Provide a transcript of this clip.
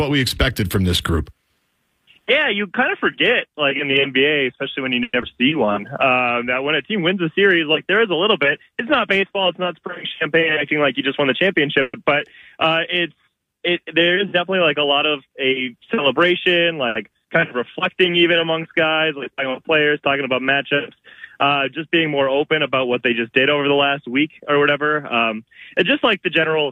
what we expected from this group. Yeah, you kind of forget, like in the NBA, especially when you never see one, uh, that when a team wins a series, like there is a little bit. It's not baseball, it's not spring champagne, acting like you just won the championship, but uh, it's it. There is definitely like a lot of a celebration, like kind of reflecting even amongst guys, like talking about players, talking about matchups, uh, just being more open about what they just did over the last week or whatever. Um, and just like the general